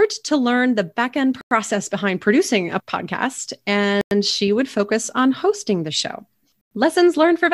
to learn the back end process behind producing a podcast, and she would focus on hosting the show. Lessons Learned for